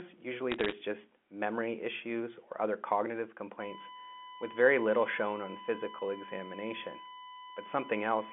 usually there's just memory issues or other cognitive complaints with very little shown on the physical examination. But something else